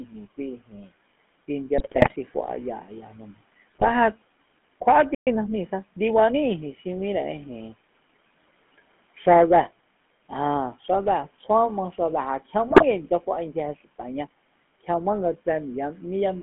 ijin kui ijin kui ndiyate xi fa'aya ayajnunde kuja kjua'á kui najmisa ndibani xi m'íre ijin xabe ja xabe tsjuama xabe ja kjiama inchya fa'e nguije xutaña kjiama nga tse ni'yani'ya